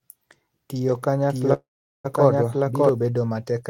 tiyo kanyakla kodwa biro bedo matek